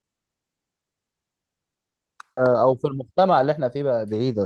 أو في المجتمع اللي إحنا فيه بقى بعيدة